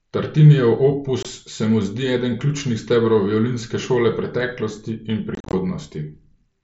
Tartinijev opus se mu zdi eden ključnih stebrov violinske šole preteklosti in prihodnosti.